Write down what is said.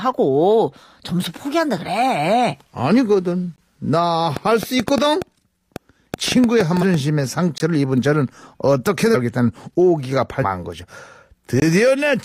하고 점수 포기한다 그래. 아니거든. 나 할 수 있거든. 친구의 한마디에 자존심에 상처를 입은 저는 어떻게든 말겠다는 오기가 발동하고 만 거죠. 드디어 내